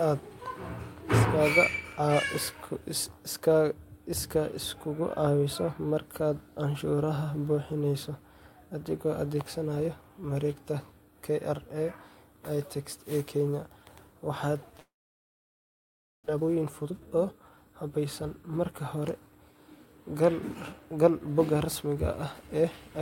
aad iskaa isugu caweyso markaad canshuuraha buuxinayso adigoo adeegsanaya mareegta KRA iTax ee Kenya, waxaad tillaabooyin fudud oo habaysan. Marka hore, gal bogga rasmiga ah ee